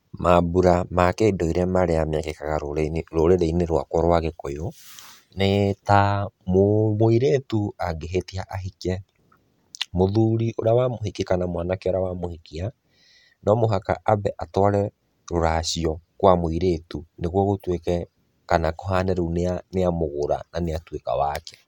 Maambura ma kĩndũire marĩa mekekaga rũrĩrĩ-inĩ rwakwa rwa gĩkũyũ, nĩ ta, mũirĩtu agĩgatia ahike ,mũthuri ũria wa mũhikia kana mwanake ũria wamuhikia no mũhaka ambe atware rũracio kwa mũiritu, nĩgũo gũtuĩke kana kũhane rĩu nĩ amũgũra na nĩ atuĩka wake.